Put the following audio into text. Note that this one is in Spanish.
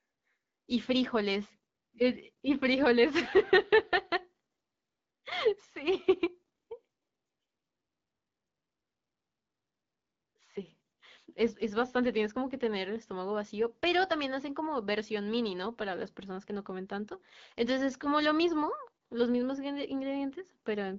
y frijoles. eh, y frijoles. Sí, sí. Es, es bastante, tienes como que tener el estómago vacío, pero también hacen como versión mini, ¿no? Para las personas que no comen tanto. Entonces es como lo mismo, los mismos ingre- ingredientes, pero en